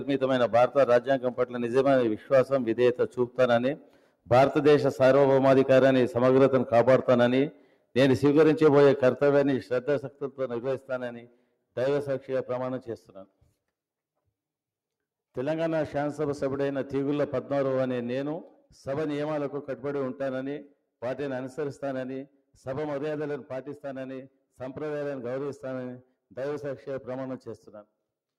నిర్మితమైన భారత రాజ్యాంగం పట్ల నిజమైన విశ్వాసం విధేయత చూపుతానని భారతదేశ సార్వభౌమాధికారాన్ని సమగ్రతను కాపాడుతానని నేను స్వీకరించబోయే కర్తవ్యాన్ని శ్రద్ధాశక్తులతో నిర్వహిస్తానని దైవ సాక్షిగా ప్రమాణం చేస్తున్నాను తెలంగాణ శాసనసభ సభ్యుడైన తీగుళ్ల పద్మారావు అనే నేను సభ నియమాలకు కట్టుబడి ఉంటానని వాటిని అనుసరిస్తానని సభ మర్యాదలను పాటిస్తానని సంప్రదాయాలను గౌరవిస్తానని దైవ సాక్షి ప్రమాణం చేస్తున్నాను